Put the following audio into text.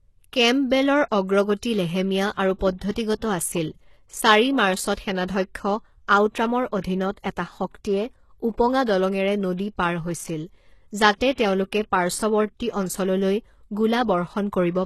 কেম্পবেলৰ অগ্ৰগতি লেহেমীয়া আৰু পদ্ধতিগত আছিল চাৰি মাৰ্চত সেনাধ্যক্ষ আউট্ৰামৰ অধীনত এটা শক্তিয়ে উপঙা দলঙেৰে নদী পাৰ হৈছিল যাতে তেওঁলোকে পাৰ্শ্চৱৰ্তী অঞ্চললৈ গোলা বৰ্ষণ কৰিব